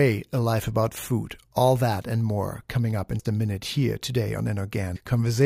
Gray, A Life About Food. All that and more coming up in just a minute here today on An Organic Conversation.